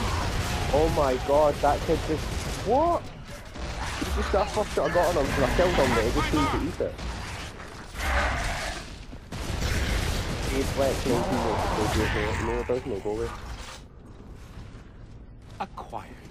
my god, that kid just... What? Just that first shot I got on him because I killed him, but he just seemed to eat it. He's flexing and he's no, it does no go Acquired.